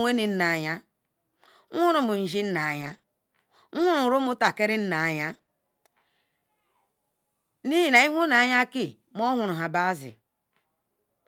iben nayen nhan ishim nayan nhuru rumon n ayan nu ihinal ihunal ya ke zil